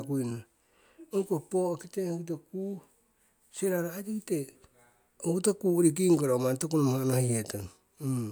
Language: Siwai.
ngakuino, siraro ai tikite ro owokoto kuu urikingko ai ro toku namah onohihetong.